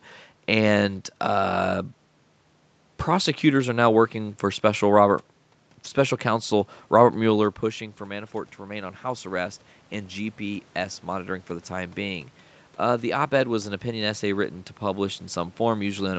and uh, prosecutors are now working for special Robert special counsel Robert Mueller pushing for Manafort to remain on house arrest and GPS monitoring for the time being. Uh, the op ed was an opinion essay written to publish in some form, usually on a website